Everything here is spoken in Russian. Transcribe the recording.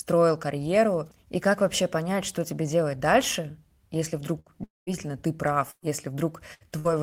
строил карьеру, и как вообще понять, что тебе делать дальше, если вдруг действительно ты прав, если вдруг твой